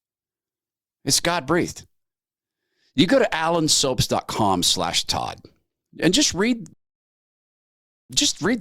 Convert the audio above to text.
it's God breathed. You go to alansoaps.com slash Todd and just read just read